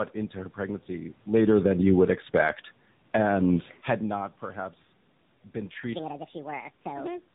into her pregnancy later than you would expect and had not perhaps been treating it as if she were. So mm-hmm.